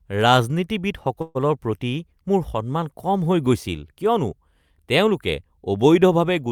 ৰাজনীতিবিদসকলৰ প্ৰতি মোৰ সন্মান কম হৈ গৈছিল কিয়নো তেওঁলোকে অবৈধভাৱে